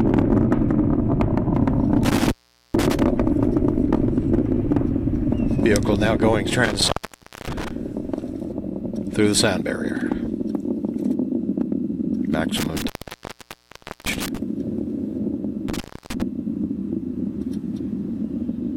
Vehicle now going transonic through the sound barrier. Maximum